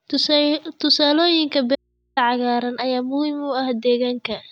Tusaalooyinka cagaaran ayaa muhiim u ah deegaanka.